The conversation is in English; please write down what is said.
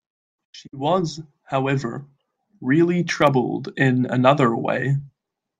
She was, however, really troubled in another way.